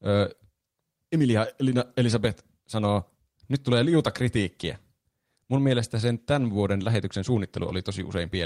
öö, Emilia Elina Elisabeth sanoo, nyt tulee liuta kritiikkiä. Mun mielestä sen tämän vuoden lähetyksen suunnittelu oli tosi usein